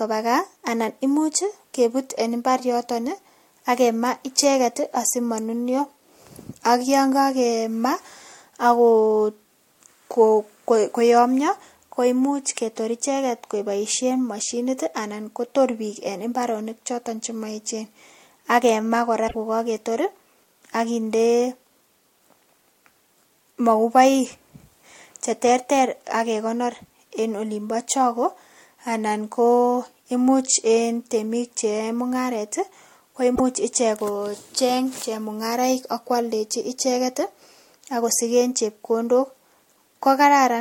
koba gaa. Anan imuch kebut en mbar yoto ak kemaa icheget asimanunyo ak yon kagemaa ak koyomnyo koimuch ketor icheget keboishen moshinit anan kotor biik en mbaronik choton chemoeechen. Ak kemaa kor ko kagetor ak kinde moguboik che terter ak ke konor en olimbo chogo anan ko imuch en temik cheyoe mung'aret koimuch ichek kocheng chemung'araik ak koaldechi icheget ak kosiken chepkondok. Ko kararan